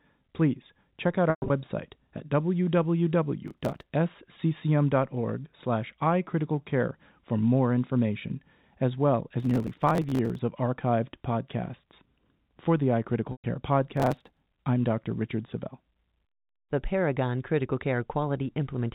Please check out our website at www.sccm.org slash iCriticalCare for more information, as well as nearly five years of archived podcasts. For the iCritical Care podcast, I'm Dr. Richard Savel. The Paragon Critical Care Quality Implementation